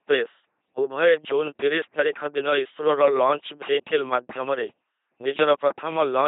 space ଉଭୟେ ଜୁନ ତିରିଶ ତାରିଖ ଦିନ ଇସ୍ରୋର ଲଞ୍ଚ୍ ଭେଇକିଲ୍ ମାଧ୍ୟମରେ ନିଜର ପ୍ରଥମ